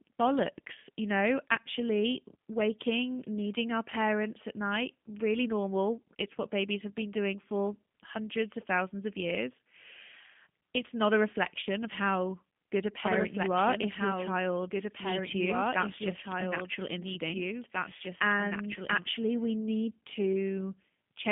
bollocks. You know, actually waking, needing our parents at night, really normal. It's what babies have been doing for hundreds of thousands of years. It's not a reflection of how good a parent you are if your child needs you. That's just a natural instinct. And actually, we need to